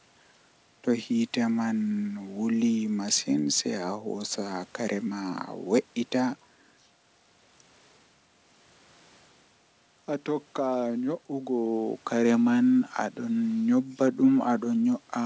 to hiite man wuli masin sei a hhosa kare ma aweita atokka nyo'ugo kare man, Adon nyobba dum ado nyo'a